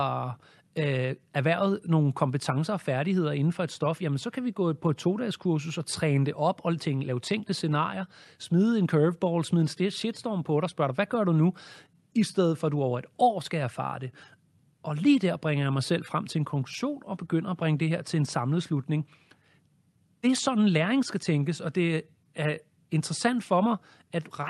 øh, erhvervet nogle kompetencer og færdigheder inden for et stof, jamen så kan vi gå på et to-dages kursus og træne det op og ting, lave tænkte scenarier, smide en curveball, smide en shitstorm på dig og spørge dig, hvad gør du nu? I stedet for, at du over et år skal erfare det. Og lige der bringer jeg mig selv frem til en konklusion og begynder at bringe det her til en samlet slutning. Det er sådan, læring skal tænkes, og det er interessant for mig at